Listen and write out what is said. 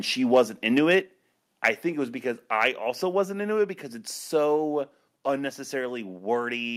she wasn't into it, I think it was because I also wasn't into it because it's so unnecessarily wordy